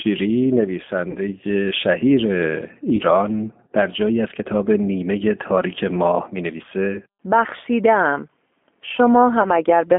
گلشیری نویسنده شهیر ایران در جایی از کتاب نیمه تاریک ماه می نویسه بخشیدم شما هم اگر